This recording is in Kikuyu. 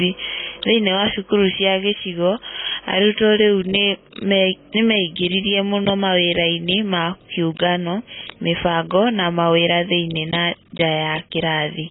thĩ-inĩ wa cukuru cia gĩcigo, arutwo rĩu nĩ me, nĩmeingĩririe mũno mawĩra-inĩ ma ciũngano, mĩbango na mawĩra thĩ-inĩ na nja ya kĩrathi,